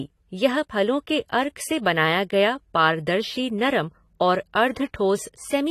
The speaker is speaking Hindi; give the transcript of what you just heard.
यह फलों के अर्क से बनाया गया पारदर्शी नरम और अर्द्धठोस सेमी